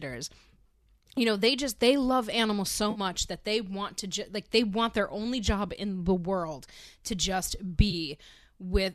sitters you know they just they love animals so much that they want to ju- like they want their only job in the world to just be with